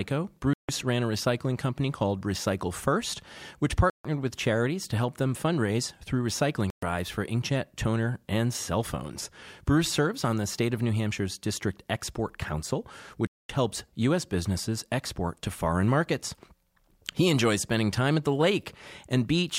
Relyco, Bruce ran a recycling company called Recycle First, which partnered with charities to help them fundraise through recycling drives for inkjet, toner, and cell phones. Bruce serves on the state of New Hampshire's District Export Council, which helps U.S. businesses export to foreign markets. He enjoys spending time at the lake and beach